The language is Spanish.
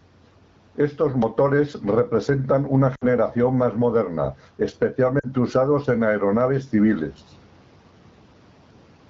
Estos motores representan una generación más moderna, especialmente usados en aeronaves civiles.